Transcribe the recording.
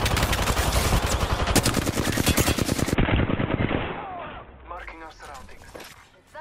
That